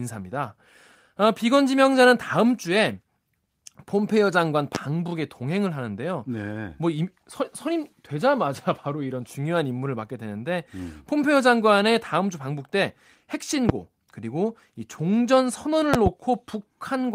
인사입니다. 어, 비건 지명자는 다음 주에 폼페이어 장관 방북에 동행을 하는데요. 네. 뭐 임, 서, 선임되자마자 바로 이런 중요한 임무를 맡게 되는데 음. 폼페이어 장관의 다음 주 방북 때 핵신고 그리고 이 종전 선언을 놓고 북한과의